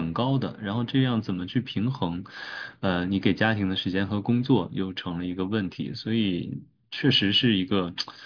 高的。然后这样怎么去平衡，呃，你给家庭的时间和工作又成了一个问题，所以确实是一个